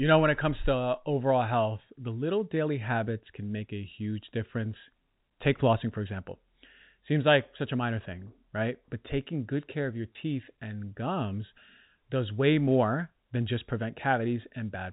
you know, when it comes to overall health, the little daily habits can make a huge difference. Take flossing, for example. Seems like such a minor thing, right? But taking good care of your teeth and gums does way more than just prevent cavities and bad